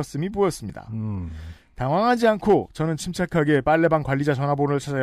있었음이 보였습니다. 음. 당황하지 않고 저는 침착하게 빨래방 관리자 전화번호를 찾아